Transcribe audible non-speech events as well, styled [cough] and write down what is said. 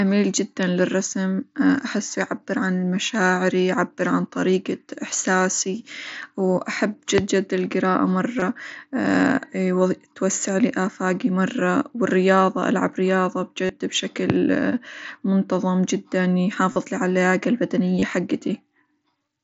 أميل جدًا للرسم [hesitation] أحسه يعبر عن مشاعري، يعبر عن طريقة إحساسي، وأحب جد جد القراءة مرة [hesitation] توسع لي آفاقي مرة، والرياظة ألعب رياظة بجد بشكل [hesitation] منتظم جدًا يحافظ على اللياقة البدنية حقتي.